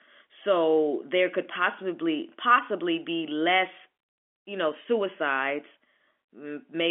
so there could possibly possibly be less, you know, suicides, maybe